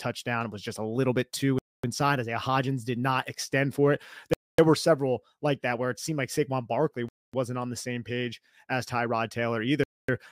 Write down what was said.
touchdown was just a little bit too inside. Isaiah Hodgins did not extend for it. There were several like that where it seemed like Saquon Barkley wasn't on the same page as Tyrod Taylor either.